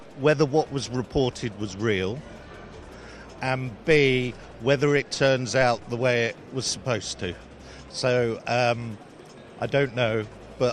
whether what was reported was real and B, whether it turns out the way it was supposed to. So um, I don't know, but